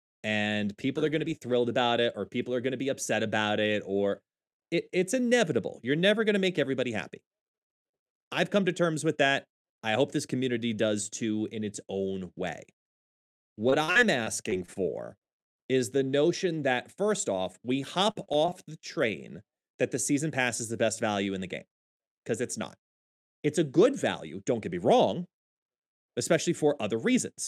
and people are going to be thrilled about it or people are going to be upset about it or it, it's inevitable. You're never going to make everybody happy. I've come to terms with that. I hope this community does too in its own way. What I'm asking for is the notion that, first off, we hop off the train that the season pass is the best value in the game, because it's not. It's a good value, don't get me wrong, especially for other reasons.